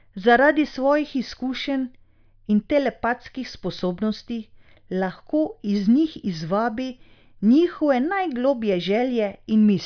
Zaradi svojih izkušenj in telepatskih sposobnosti lahko iz njih izvabi njihove najgloblje želje in